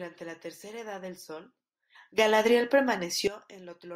Durante la Tercera Edad del Sol, Galadriel permaneció en Lothlórien.